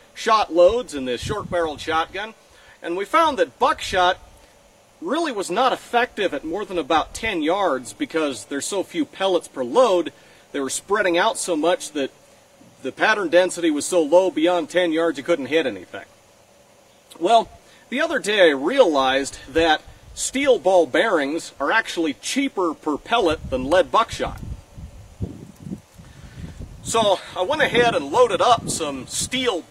shot loads in this short-barreled shotgun, and we found that buckshot really was not effective at more than about 10 yards because there's so few pellets per load, they were spreading out so much that the pattern density was so low beyond 10 yards you couldn't hit anything. Well, the other day I realized that steel ball bearings are actually cheaper per pellet than lead buckshot. So I went ahead and loaded up some steel